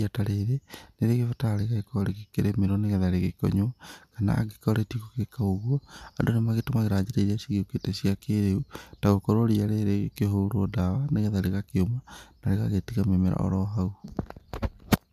ta rĩrĩ, nĩ rĩgĩbataraga rĩgagĩkorwo rĩgĩkĩrĩmĩrwo nĩgetha rĩgĩkonywo, kana angĩkorwo rĩtigũgĩka ũguo, andũ nĩ magĩtũmagĩra njĩra iria cigĩũkĩte cia kĩrĩu, ta gũkorwo ria rĩrĩ rĩgĩkĩhũrwo dawa nĩgetha rĩgakĩũma na rĩgagĩtiga mĩmera o ro hau.